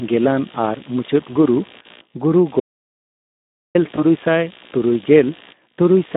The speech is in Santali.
ᱜᱮᱞᱟᱱ ᱟᱨ ᱢᱩᱪᱟᱹᱫ ᱜᱩᱨᱩ, ᱜᱩᱨᱩ ᱜᱳᱵᱤᱱᱫᱚ ᱜᱮᱞ ᱛᱩᱨᱩᱭᱥᱟᱭ ᱛᱩᱨᱩᱭᱜᱮᱞ ᱛᱩᱨᱩᱭ